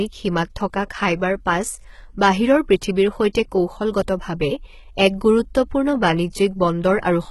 সীমাত থকা খাইবাৰ পাছ বাহিৰৰ পৃথিৱীৰ সৈতে কৌশলগতভাৱে এক গুৰুত্বপূৰ্ণ বাণিজ্যিক বন্দৰ আৰু